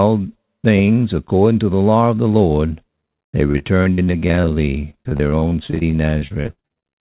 all things according to the law of the Lord, they returned into Galilee to their own city Nazareth.